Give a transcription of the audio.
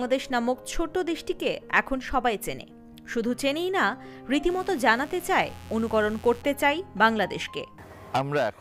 বাংলাদেশ নামক ছোট্ট দেশটিকে এখন সবাই চেনে শুধু চেনেই না রীতিমতো জানাতে চায় অনুকরণ করতে চাই বাংলাদেশকে আমরা এখন